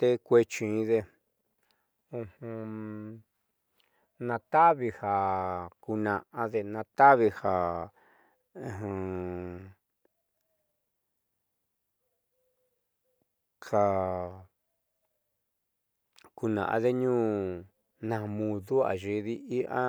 te kueexi inde naata'avi ja kuuna'ade naata'avi ja ja kuuna'ade tniuu nas mudu ayii di'i